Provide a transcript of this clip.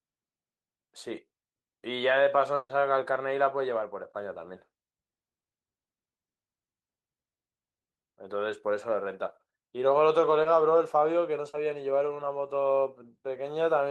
Sí. Y ya de paso se saca el carnet y la puede llevar por España también. Entonces, por eso le renta. Y luego el otro colega, bro, el Fabio, que no sabía ni llevar una moto pequeña, también